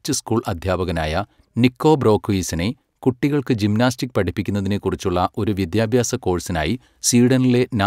school അദ്ധ്യാപകനായ Nico ബ്രോഖുയിസനെ കുട്ടികൾക്ക് ജിംനാസ്റ്റിക് പഠിപ്പിക്കുന്നതിനെക്കുറിച്ചുള്ള ഒരു വിദ്യാഭ്യാസ കോഴ്സിനായി സ്വീഡനിലെ